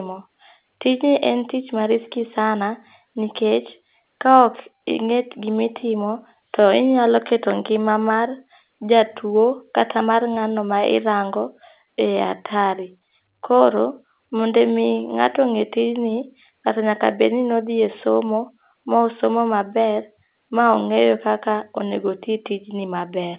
tijni en tich ma risky sana nikech ka ok inge'yo gima itimo to inyalo keto ngima mar jatuo kata mar ngano ma irango e hatari koro mondo mi nga'to onge' tijni nga'to nyaka bed ni ne othie somo mosomo maber ma ongeyo kaka onego ti tijni maber.